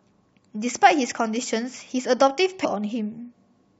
despite his conditions his adoptive on him